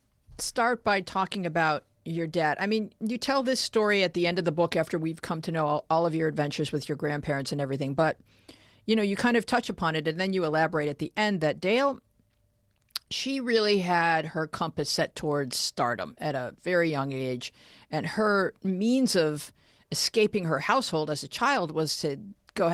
start by talking about your dad. I mean, you tell this story at the end of the book after we've come to know all, all of your adventures with your grandparents and everything, but you know, you kind of touch upon it and then you elaborate at the end that Dale she really had her compass set towards stardom at a very young age. And her means of escaping her household as a child was to go